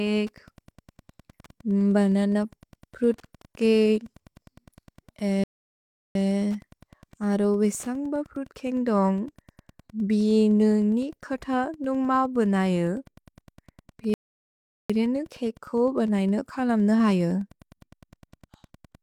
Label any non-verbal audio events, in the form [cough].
Cake, banana fruit cake, [hesitation] अरोविसन्ग् ब fruit केन्ग् दोन्ग्, बिने न्गिकत नुन्ग् म बुनेअ यु, पिरेनि केको बुनेअ यु कोलम्नेह यु।